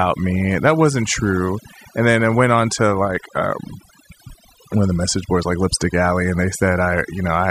me that wasn't true, and then it went on to like um, one of the message boards, like Lipstick Alley, and they said I, you know, I